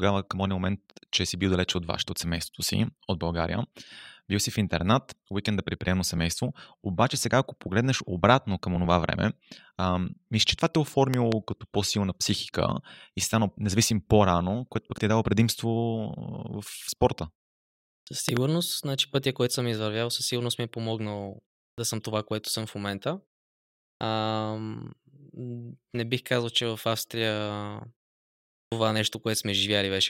тогава към този момент, че си бил далеч от вашето, от семейството си, от България. Бил си в интернат, уикенда при приемно семейство, обаче сега ако погледнеш обратно към онова време, мисля, че това те е оформило като по-силна психика и стана независим по-рано, което пък ти е дало предимство в спорта. Със сигурност, значи пътя, който съм извървял, със сигурност ми е помогнал да съм това, което съм в момента. А, не бих казал, че в Австрия това нещо, което сме живяли, беше